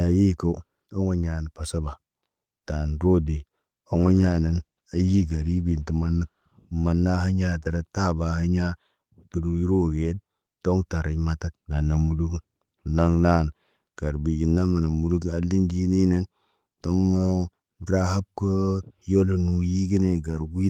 yiiko, oŋgoɲaan pasaba, taan rode. Oŋgo ɲaanan nə ayi gari bin tə manna. Maanna haɲa, tara taaba haɲa. Tobo yi roween, toŋg tariɲ matak, naana mudubu, naŋg naa. Kər biyin naŋg nama nama murug khali diininen. Toŋg, rahab kə yolomuyigine gar buy